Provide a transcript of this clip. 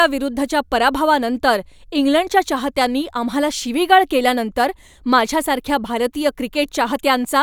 भारताविरुद्धच्या पराभवानंतर इंग्लंडच्या चाहत्यांनी आम्हाला शिवीगाळ केल्यानंतर माझ्यासारख्या भारतीय क्रिकेट चाहत्यांचा